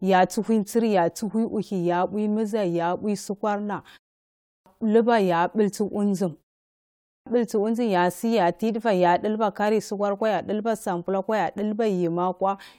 tsihu ntsirya turu miha ya bwi sukwar na luba ya bittsi undjum bilotsi unazum ya si yatai duvai ya dulbu karir soka kwa ya dulba sabul akwa ya dulba yimi akwa